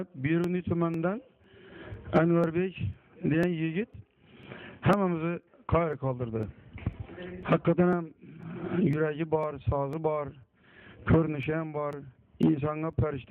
beruniy tumanidan anvarbek degan yigit hammamizni qoyil qoldirdi Hakikaten yüreği var, sazı var, hem var, insanga periştem